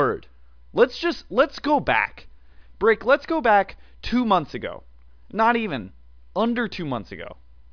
word. Let's just let's go back. Brick, let's go back 2 months ago. Not even under 2 months ago.